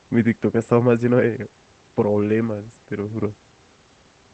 Mi TikTok ha estado más lleno de problemas, te lo juro.